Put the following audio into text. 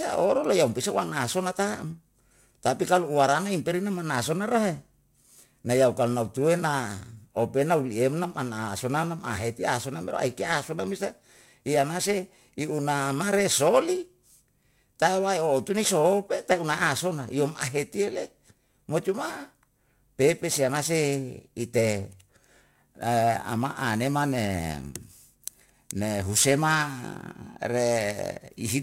oro la ya umpesu wana asona tam, tapi kalu warana umperi namman asonaro he, na yaukau nautue na opena uliyem nam an asona nam aheti asona me aike asona me sa i anase i unamare so'oli, tau wae otune sohou pei tai una asona iyom ahetiye le, mo cuma pepe si anase ite ama anemane ne husema re ihidup